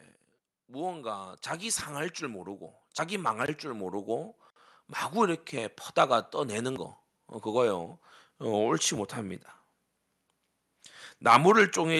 무언가 자기 상할 줄 모르고 자기 망할 줄 모르고 마구 이렇게 퍼다가 떠내는 거 어, 그거요 어, 옳지 못합니다. 나무를